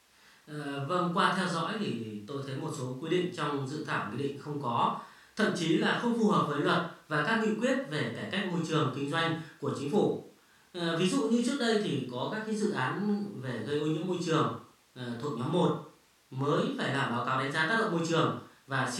À, vâng, qua theo dõi thì tôi thấy một số quy định trong dự thảo nghị định không có, thậm chí là không phù hợp với luật và các nghị quyết về cải cách môi trường kinh doanh của chính phủ Ờ, ví dụ như trước đây thì có các cái dự án về gây ô nhiễm môi trường ờ, thuộc nhóm 1 mới phải làm báo cáo đánh giá tác động môi trường và xin